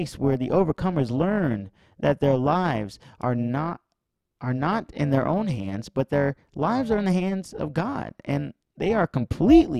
where the overcomers learn that their lives are not are not in their own hands, but their lives are in the hands of God, and they are completely